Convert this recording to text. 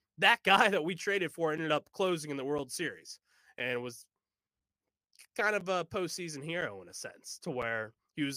that guy that we traded for ended up closing in the World Series and was kind of a postseason hero in a sense, to where he was